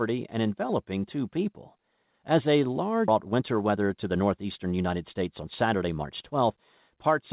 and enveloping two people. As a large brought winter weather to the northeastern United States on Saturday, March 12th, parts